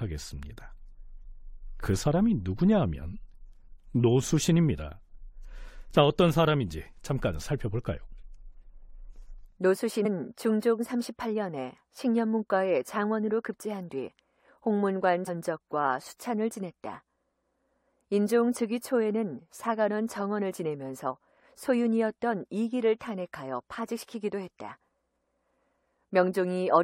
하겠습니다. 그 사람이 누구냐 하면 노수신입니다. 자, 어떤 사람인지 잠깐 살펴볼까요? 노수신은 중종 38년에 식년문과에 장원으로 급제한 뒤 홍문관 전적과 수찬을 지냈다. 인종 즉위 초에는 사관원 정원을 지내면서 소윤이었던 이기를 탄핵하여 파직시키기도 했다. 명종이